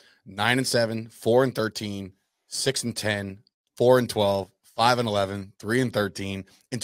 nine and seven, four and thirteen, six and ten, four and twelve, five and eleven, three and thirteen. In